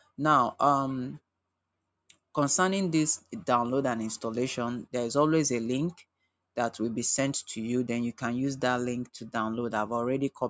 now um concerning this download and installation there is always a link that will be sent to you then you can use that link to download i've already copied